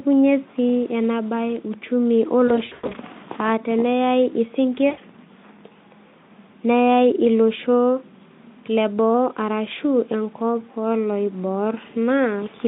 Kilepunyie sii enabae uchumi olosho aa teneyay isinkir, neyay ilosho leboo arashu enkop oloiboor naa